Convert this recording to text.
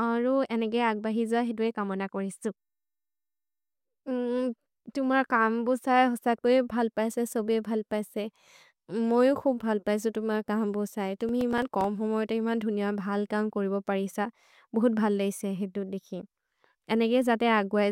अरो अनेगे अग् बहि ज, हेतो ए कमोन कोरि स। तुम्ह कम् बोसे स कोइ भल् पैसे, सोबि भल् पैसे, मोउ यो खोब् भल् पैसे, तुम्ह कम् बोसे, तुम्हि इमन् कम् होमोइत, इमन् धुनिअ भल् कम् कोरि बो परि स, बहोत् भल् लगि स, हेतो देखि, अनेगे जते अग् बहि